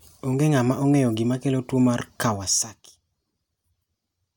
Onge ng'at ma ong'eyo gimakelo tuwo mar Kawasaki.